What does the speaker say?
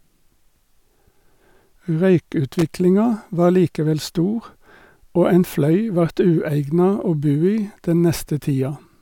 Røykutviklinga var likevel stor, og ein fløy vart ueigna å bu i den neste tida.